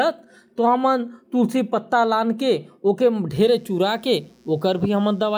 तो तुलसी पत्ता ल चुरा के दे